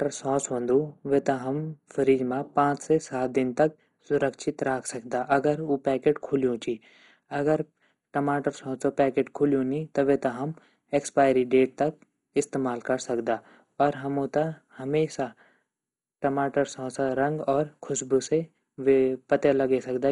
सॉस वंदु वेता हम फ्रिज म पाँच से सात दिन तक सुरक्षित राख सकदा अगर ऊ पैकेट खुल्लयूँ ची अगर टमाटर सॉसो पैकेट खुल्लयूँ नी त वेता हम एक्सपैरी डेट तक इस्तेमाल कर सकदा और हमू त हमेशा टमाटर सॉसा रंग और खुस्बू से वे पता लगे सकदा